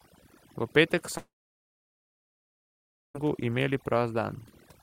V petek so Gojangu imeli prost dan.